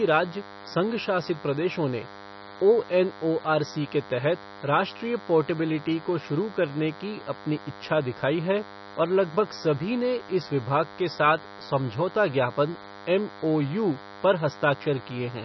राज्य, संघ शासित प्रदेशों ने ओएनओआरसी के तहत राष्ट्रीय पोर्टेबिलिटी को शुरू करने की अपनी इच्छा दिखाई है और लगभग सभी ने इस विभाग के साथ समझौता ज्ञापन एमओयू पर हस्ताक्षर किए हैं।